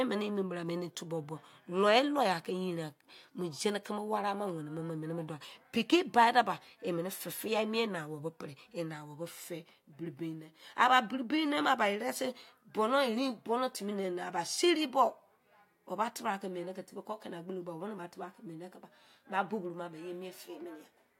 emene emi bra ene tubo bo luwe luwe ake yerin mu zine keme ware mu. Peki bade ba emene fe fiai mien ene wobo fe bri bin mo, aba bri bin ne me aba rese, bonu erin bonu timi ne me aba seri kiri bo eba tebra ke mien neke tebe ke kene agblemomene wu mene ba tebra ke ba boburu ma ba mien fe mene